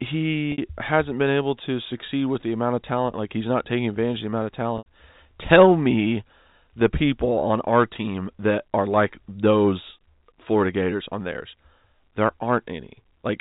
he hasn't been able to succeed with the amount of talent like he's not taking advantage of the amount of talent Tell me the people on our team that are like those Florida Gators on theirs. There aren't any. Like,